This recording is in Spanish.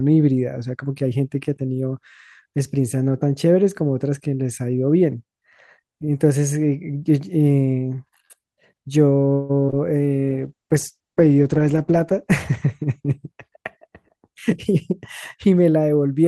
híbrida o sea, como que que hay gente que ha tenido experiencias no tan chéveres como otras que les ha ido bien. Entonces, eh, yo, eh, yo, eh, pues pedí otra vez la plata y, y me la devolvieron.